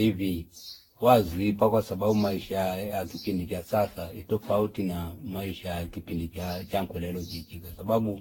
hivi, wazipa kwa sababu maisha ya kipindija sasa. Utafauti na maisha ya kipindija chanko lelo chichi. Kwa sababu